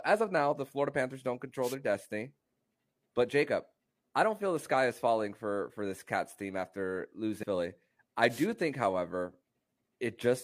as of now, the Florida Panthers don't control their destiny. But Jacob, I don't feel the sky is falling for for this Cats team after losing Philly. I do think, however, it just